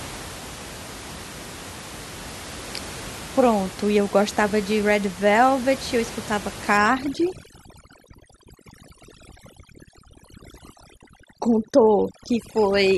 Pronto, e eu gostava de Red Velvet, eu escutava Card, contou que foi